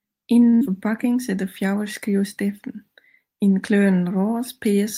Yn in ferpakking sitte fjouwer skriuwstiften yn 'e kleuren rôs, pears,